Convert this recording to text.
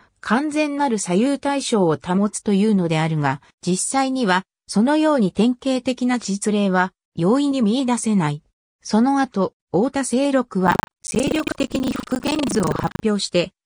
完全なる左右対称を保つというのであるが、実際にはそのように典型的な実例は容易に見出せない。その後、太田清六は精力的に復元図を発表して、